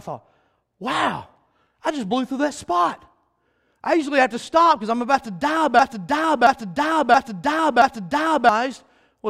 I thought, wow, I just blew through that spot. I usually have to stop because I'm about to die about realized was